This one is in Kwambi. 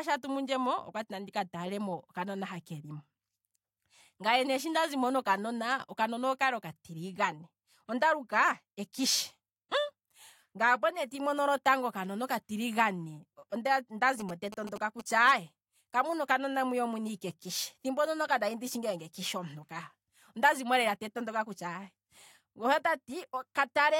okwati nandika ta lemo okanona hoka kelimo, ngaye ne sho ndazimo nokanona, okanona okali oka tiliane onda luka ekishi, hmm, ngaye opo ne lotango tandi mono okanona okatiligane, onda zimo nee tetondoka kutya aye kamuna okanona mwiya omuna ike ekishi, thimbo ndiya ka ndali ndishi ngeenge ekishi omuntu ka, onda zimo lela tandi tondoka kutya aaye, he otati katale